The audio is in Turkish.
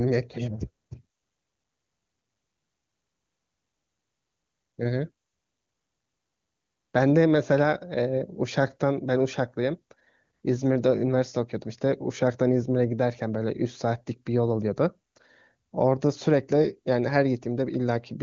yetmiyor. Hı hı. Ben de mesela e, Uşak'tan, ben Uşaklıyım. İzmir'de üniversite okuyordum işte. Uşak'tan İzmir'e giderken böyle 3 saatlik bir yol oluyordu. Orada sürekli yani her gittiğimde bir- illaki